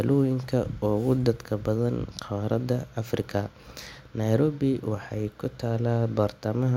magaalooyinka ugu dadka badan qaaradda Afrika. Nairobi waxay ku taalla bartamaha